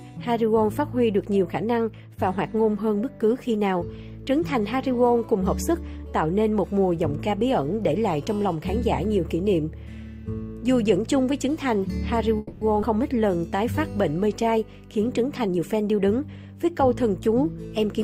Harry Won phát huy được nhiều khả năng và hoạt ngôn hơn bất cứ khi nào. Trấn Thành Harry Won cùng hợp sức tạo nên một mùa giọng ca bí ẩn để lại trong lòng khán giả nhiều kỷ niệm. Dù dẫn chung với Trấn Thành, Harry Won không ít lần tái phát bệnh mê trai, khiến Trấn Thành nhiều fan điêu đứng. Với câu thần chú, em kiếm